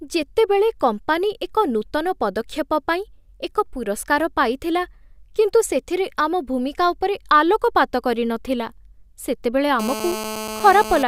ଯେତେବେଳେ କମ୍ପାନୀ ଏକ ନୂତନ ପଦକ୍ଷେପ ପାଇଁ ଏକ ପୁରସ୍କାର ପାଇଥିଲା କିନ୍ତୁ ସେଥିରେ ଆମ ଭୂମିକା ଉପରେ ଆଲୋକପାତ କରିନଥିଲା, ସେତେବେଳେ ଆମକୁ ଖରାପ